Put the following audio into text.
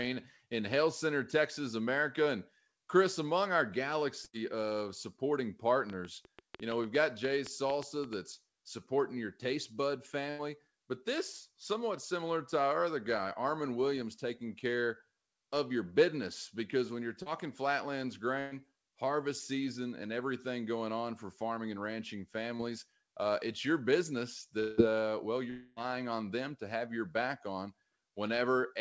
Grain in Hale Center, Texas, America, and Chris, among our galaxy of supporting partners, you know, we've got J's Salsa that's supporting your taste bud family, but this somewhat similar to our other guy, Armen Williams, taking care of your business because when you're talking flatlands grain, harvest season, and everything going on for farming and ranching families, uh, it's your business that, uh, well, you're relying on them to have your back on whenever